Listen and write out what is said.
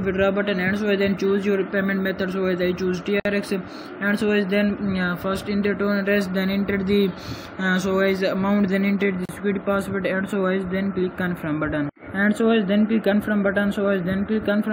withdraw button and so as then choose your payment method so as i choose trx and so as then uh, first enter Tron address then enter the uh, so as amount then enter the security password and so as then click confirm button and so as then click confirm button so as then click confirm